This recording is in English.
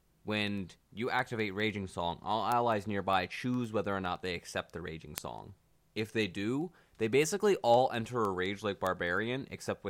when you activate Raging Song, all allies nearby choose whether or not they accept the Raging Song. If they do, they basically all enter a Rage like Barbarian, except with